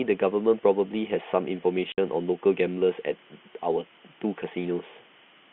the government probably has some information on local gamblers at our two casinos